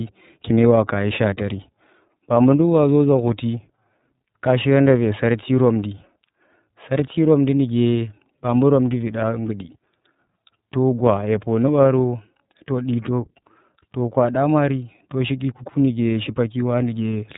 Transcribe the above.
kumewa kayi shatari ba bu nduk wa zo za khat ka sheda ve sarchi romadi sarchi romudi nuke ba bu romndi vidi a nggudi to gwa ye pooni baro to du to kwaɗa maari to shi dyiku nake shipaki wanuke